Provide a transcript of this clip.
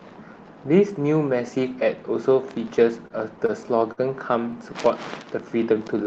this new massive ad also features a the slogan come support the freedom to